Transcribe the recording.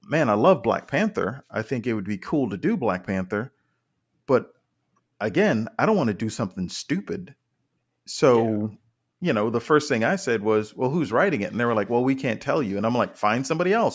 man, I love Black Panther. I think it would be cool to do Black Panther, but again, I don't want to do something stupid." So, yeah. you know, the first thing I said was, "Well, who's writing it?" And they were like, "Well, we can't tell you." And I'm like, "Find somebody else."